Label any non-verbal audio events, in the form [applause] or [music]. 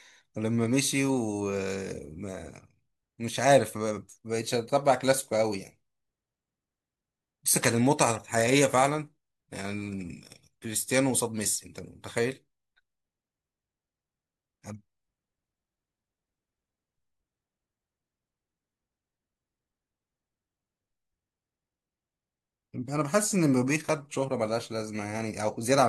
[laughs] لما مشي ومش عارف ما بقتش اتبع كلاسيكو قوي يعني بس كانت المتعه الحقيقيه فعلا يعني كريستيانو قصاد ميسي انت متخيل؟ انا بحس ان مبابي خد شهره ملهاش لازمه يعني او زياده عن